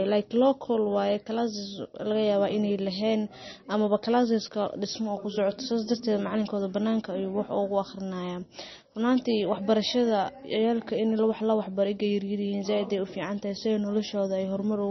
like local waye classes lagayaba in ay lehen ama classeska dismo u kusocoto. sas darteda macalinkoda bananaka ayu wax ugu aqrinayaa. Run ahanti wax barasha ciyalka in klawax baro ega yaryaryihin zaid ay uficantahay si ay noloshoda hormar